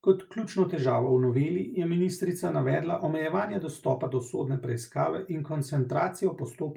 Kot ključno težavo v noveli je ministrica navedla omejevanje dostopa do sodne preiskave in koncentracijo postopka